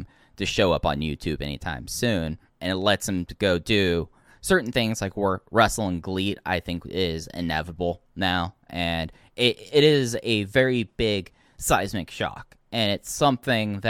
to show up on YouTube anytime soon and it lets him to go do certain things like work, wrestle and GLEAT, I think is inevitable now. And it, it is a very big seismic shock. And it's something